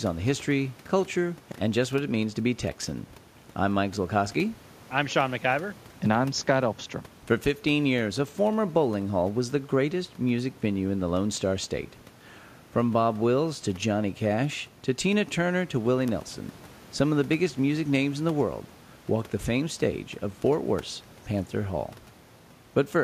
on the history, culture, and just what it means to be Texan. I'm Mike Zolkowski. I'm Sean McIver. And I'm Scott Elfstrom. For 15 years, a former bowling hall was the greatest music venue in the Lone Star State. From Bob Wills to Johnny Cash to Tina Turner to Willie Nelson, some of the biggest music names in the world walked the famed stage of Fort Worth's Panther Hall. But